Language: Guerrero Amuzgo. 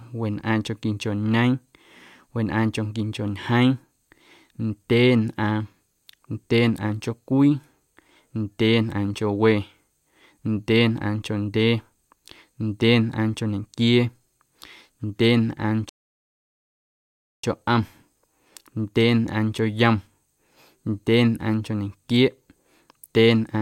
wenꞌaaⁿnchonquincho ñeeⁿ, wenꞌaaⁿnchonquincho ñjeeⁿ, ndyeenꞌaaⁿ, ndyeenꞌaaⁿncho cwii, ndyeenꞌaaⁿncho we, ndyeenꞌaaⁿncho ndyee, ndyeenꞌaaⁿncho ñequiee, ndyeenꞌaaⁿncho ꞌom, ndyeenꞌaaⁿncho yom, ndyeenꞌaaⁿncho ñeuieeꞌ, ndyeenꞌaaⁿncho